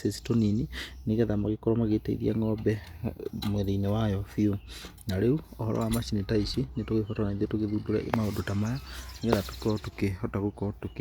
tũnini, nĩgetha magĩkorwo magĩteithia ng'ombe mwena-inĩ wayo biũ, na rĩũ ũhoro wa macini ta ici nĩtũgĩkoretwo tũgĩthundũra maundũ ta maya, nĩgetha tũkorwo tũkĩhota gũkorwo